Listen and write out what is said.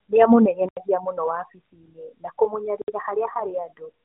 Nĩamũnegenagia mũno wabici-inĩ na kũmũnyarira harĩa harĩ andũ